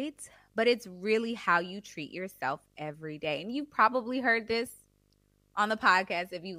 but it's really how you treat yourself every day. And you've probably heard this on the podcast. If you